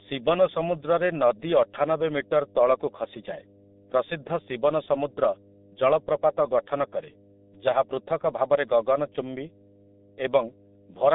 ଶିବନସମୁଦ୍ରରେ ନଦୀ ଅଠାନବେ ମିଟର ତଳକୁ ଖସିଯାଏ, ପ୍ରସିଦ୍ଧ ଶିବନସମୁଦ୍ର ଜଳପ୍ରପାତ ଗଠନ କରେ ଯାହା ପୃଥକ ଭାବରେ ଗଗନ ଚୁକ୍କି ଏବଂ ଭାରା